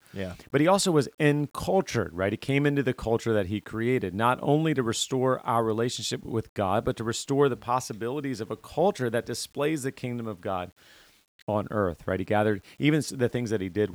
Yeah. But he also was encultured, right? He came into the culture that he created, not only to restore our relationship with God, but to restore the possibilities of a culture that displays the kingdom of God on earth, right? He gathered even the things that he did